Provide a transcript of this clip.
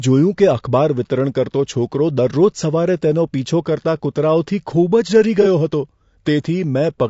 જોયું કે અખબાર વિતરણ કરતો છોકરો દરરોજ સવારે તેનો પીછો કરતા કૂતરાઓથી ખૂબ જ ડરી ગયો હતો. તેથી, મેં